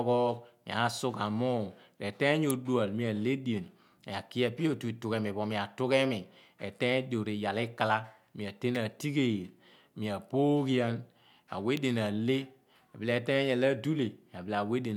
oghoor mea suugha muum. Dual mi aleh ed eal, moa ki ephe otu ituugh emi pho rꞌyiil ikala mia tean ati gheel mea pho ghian mia who edean a leh ebile eteey aleh, adule mia bile awa edien